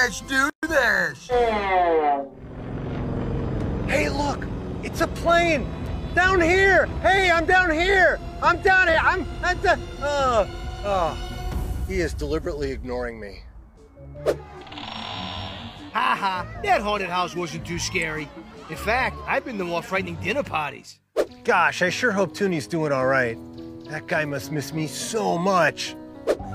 let's do this. Hey, look, it's a plane. Down here! Hey, I'm down here! I'm down here! I'm at the... Uh, oh! He is deliberately ignoring me. Ha ha, that haunted house wasn't too scary. In fact, I've been to more frightening dinner parties. Gosh, I sure hope Toony's doing all right. That guy must miss me so much.